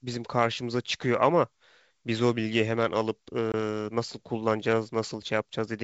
bizim karşımıza çıkıyor ama biz o bilgiyi hemen alıp e, nasıl kullanacağız, nasıl şey yapacağız dediğin